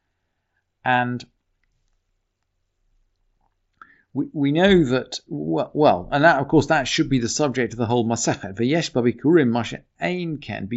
And we, we know that, well, well, and that, of course, that should be the subject of the whole Masechet. V'yesh babikurim mashe'ein ken be